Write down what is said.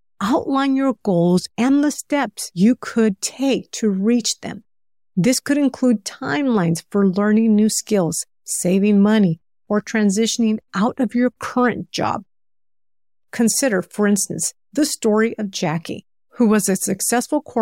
Outline your goals and the steps you could take to reach them. This could include timelines for learning new skills, saving money, or transitioning out of your current job. Consider, for instance, the story of Jackie, who was a successful